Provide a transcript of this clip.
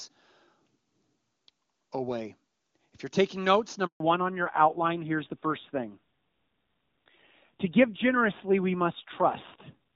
away. If you're taking notes, number one on your outline, here's the first thing. To give generously, we must trust.